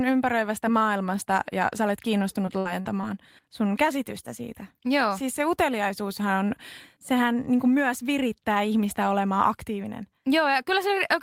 ympäröivästä maailmasta ja sä olet kiinnostunut laajentamaan sun käsitystä siitä. Joo. Siis se uteliaisuushan on, sehän niin myös virittää ihmistä olemaan aktiivinen. Joo, ja kyllä se